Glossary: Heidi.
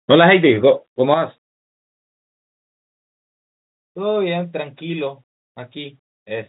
Hola Heidi, Co- ¿cómo vas? Todo bien, tranquilo, aquí,